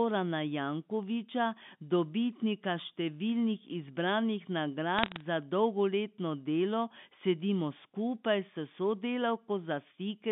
Zorana Jankovića, dobitnika številnih izbranih nagrad za dolgoletno delo, sedimo skupaj s sodelavko za stike